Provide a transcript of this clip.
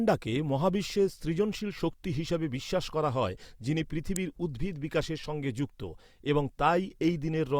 মহাবিশ্বের সৃজনশীল শক্তি হিসাবে বিশ্বাস করা হয়, যিনি পৃথিবীর উদ্ভিদ বিকাশের সঙ্গে যুক্ত, এবং তাই এই দিনের রঙ